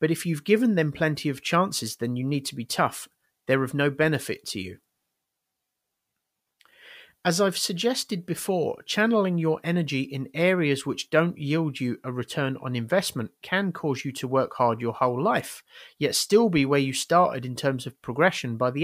But if you've given them plenty of chances, then you need to be tough they're of no benefit to you. As I've suggested before, channeling your energy in areas which don't yield you a return on investment can cause you to work hard your whole life, yet still be where you started in terms of progression by the